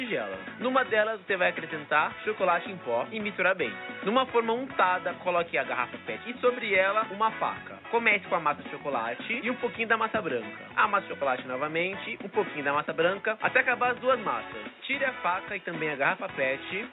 tigelas. Numa delas você vai acrescentar chocolate em pó e misturar bem. Numa forma untada, coloque a garrafa PET e sobre ela uma faca. Comece com a massa de chocolate e um pouquinho da massa branca. A massa de chocolate novamente, um pouquinho da massa branca, até acabar as duas massas. Tire a faca e também a garrafa PET